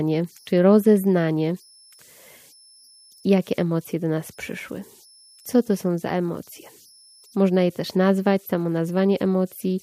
czy rozeznanie, jakie emocje do nas przyszły. Co to są za emocje? Można je też nazwać, samo nazwanie emocji